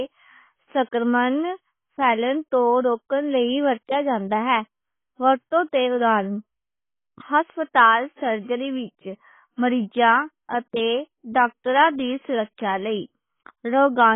سنکرمن دا پھیلاؤ روکݨ لئی ورتیا جاندا ہے۔ ورتیندے اُدارن، ہسپتال سرجری وچ مریضاں اتے ڈاکٹراں دی سرکھیا لئی۔ روگاں